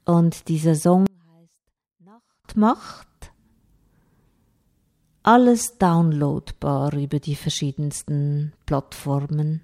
und dieser Song heißt Nacht macht. Alles downloadbar über die verschiedensten Plattformen.